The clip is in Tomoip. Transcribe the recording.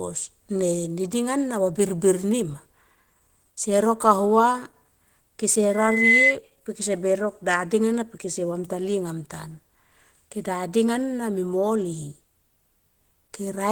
ne ne ding ana vabirbir ni ma. Seno kau va kese rarie kese be no dading ana me mole. Key